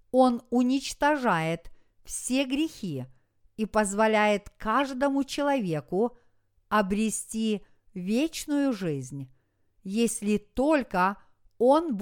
Он уничтожает все грехи и позволяет каждому человеку обрести вечную жизнь, если только он